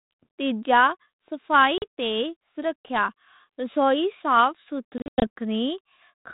تیجا صفائی تے سرکھیا، رسوئی صاف ستھری رکھنی،